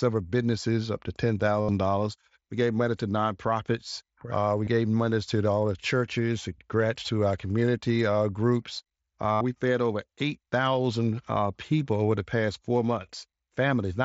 several businesses up to $10,000. We gave money to nonprofits. Right. we gave money to all the churches, grants to our community groups. we fed over 8,000 people over the past four months, families,